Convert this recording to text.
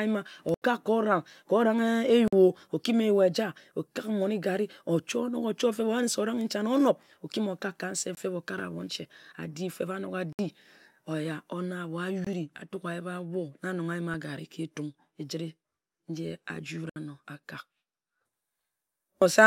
okok ka o-rang, orang eyuo o kǝm, kim ayoue-o, okim eyu eja, okok